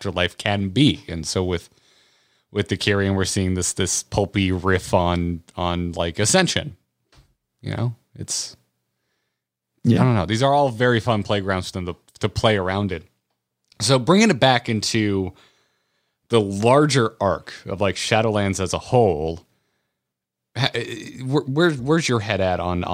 afterlife can be. And so with with the Kyrian, we're seeing this this pulpy riff on on like ascension. You know, it's yeah. I don't know. These are all very fun playgrounds for them to, to play around in. So bringing it back into the larger arc of like Shadowlands as a whole, eh, where, where's your head at on on